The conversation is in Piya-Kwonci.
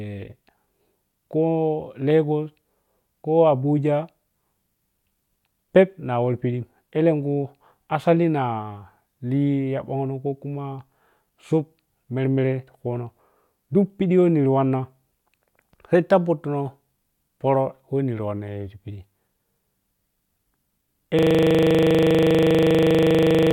kho lagos kho abuja pep nja wovo piɗi alensu asali na liyaɓonno kho khuma shup mermere panah duk piɗi niri wanna sai tabbata pərə khuri niri wanna yi ti piɗi pərə